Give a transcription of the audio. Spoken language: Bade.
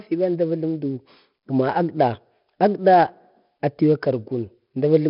fima əmda vajlumudu gəna agda, agda, atiye kargum, ʒmda va